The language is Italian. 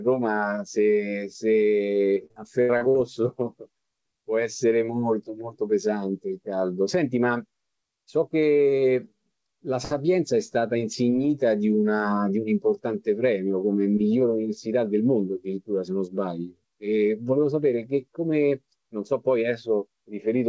Roma, se, se a Ferragosto, può essere molto, molto pesante il caldo. Senti, ma so che la Sapienza è stata insignita di una- di un importante premio come miglior università del mondo, addirittura, se non sbaglio. E volevo sapere che come, non so poi adesso riferito